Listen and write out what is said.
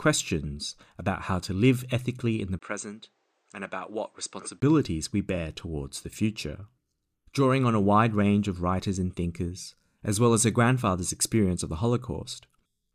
questions about how to live ethically in the present and about what responsibilities we bear towards the future. Drawing on a wide range of writers and thinkers, as well as her grandfather's experience of the Holocaust,